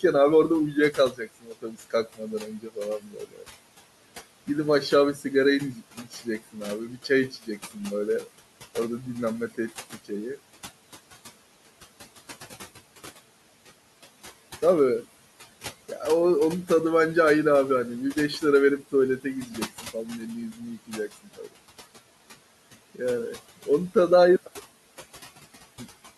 abi orada uyuyakalacaksın otobüs kalkmadan önce falan böyle. Gidip aşağı bir sigara in- içeceksin abi. Bir çay içeceksin böyle. Orada dinlenme tesisi çayı. Tabii. Ya o- onun tadı bence ayrı abi hani. Bir 5 lira verip tuvalete gireceksin falan. Elini yüzünü yıkayacaksın böyle. Yani onun tadı ayrı.